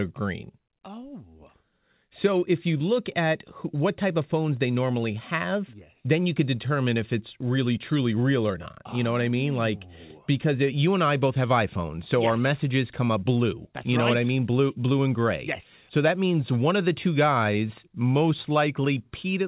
are green. Oh. So if you look at what type of phones they normally have, yes. then you could determine if it's really truly real or not. You know what I mean? Like oh. because it, you and I both have iPhones, so our messages come up blue. That's you know what I mean? Blue blue and gray. Yes. So that means one of the two guys, most likely Pete it